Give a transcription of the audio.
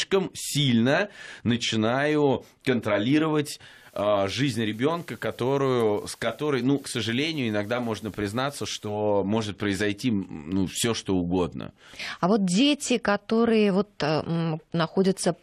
сильно начинаю контролировать Э, жизнь ребенка, которую, с которой, ну, к сожалению, иногда можно признаться, что может произойти ну, все, что угодно. А вот дети, которые вот э, находятся